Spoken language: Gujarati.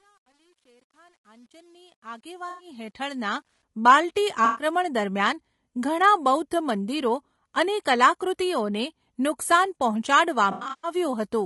અલી શેરખાન આંચનની આગેવાની હેઠળના બાલ્ટી આક્રમણ દરમિયાન, ઘણા બૌદ્ધ મંદિરો અને કલાકૃતિઓને નુકસાન પહોંચાડવામાં આવ્યું હતું.